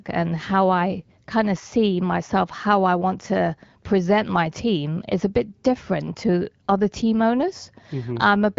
and how I kind of see myself how I want to present my team is a bit different to other team owners. Mm-hmm. I'm a